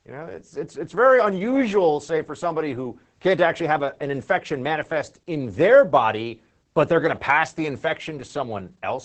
You know, it's, it's, it's very unusual, say, for somebody who can't actually have a, an infection manifest in their body, but they're going to pass the infection to someone